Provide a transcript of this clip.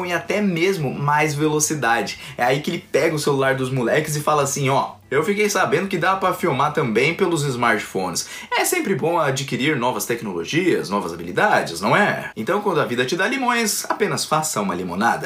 e até mesmo mais velocidade. É aí que ele pega o celular dos moleques e fala assim, ó, eu fiquei sabendo que dá para filmar também pelos smartphones. É sempre bom adquirir novas tecnologias, novas habilidades, não é? Então, quando a vida te dá limões, apenas faça uma limonada.